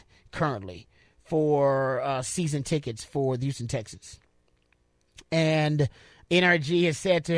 currently for uh, season tickets for the Houston Texans. And NRG is said to